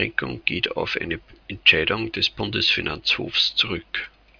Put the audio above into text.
Einschränkung geht auf eine Entscheidung des Bundesfinanzhofs zurück.